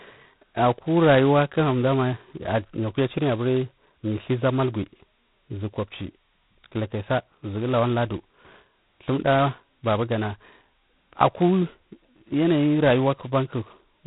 aku rayuwaku ndama akurachuy aburi yu mduri yu thliga malakwi bgu kochi kilakisa gugu lawan ladu thumda babagana aku yanayi rayuwaku abanku